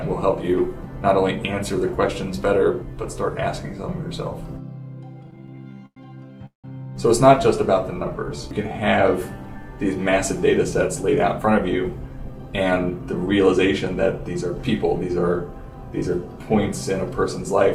will help you not only answer the questions better, but start asking some yourself. So it's not just about the numbers. You can have these massive data sets laid out in front of you and the realization that these are people, these are these are points in a person's life